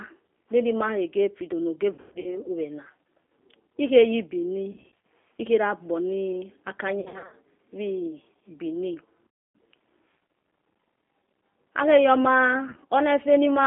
nanimakhoge phi dono varo owena. ikheyi benin. ileheya gbonu akanya uhi benin. akheyome. afenima